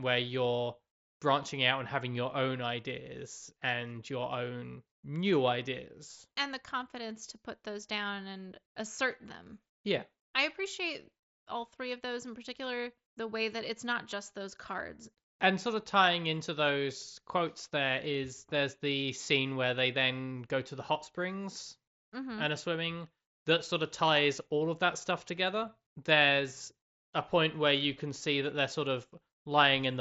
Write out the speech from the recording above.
where you're branching out and having your own ideas and your own new ideas. And the confidence to put those down and assert them. Yeah. I appreciate all three of those in particular the way that it's not just those cards. And sort of tying into those quotes, there is there's the scene where they then go to the hot springs mm-hmm. and are swimming. That sort of ties all of that stuff together. There's a point where you can see that they're sort of lying in the